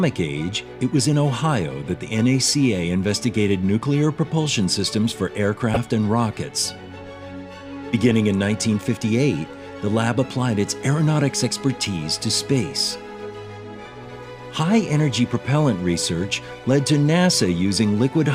age, it was in Ohio that the NACA investigated nuclear propulsion systems for aircraft and rockets. Beginning in 1958, the lab applied its aeronautics expertise to space. High energy propellant research led to NASA using liquid